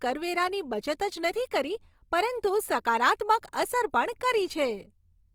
કરવેરાની બચત જ નથી કરી પરંતુ સકારાત્મક અસર પણ કરી છે!